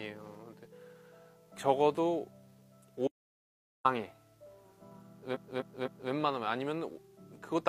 아니에요. 적어도 옷은 옷방에 웬만하면 아니면 그것도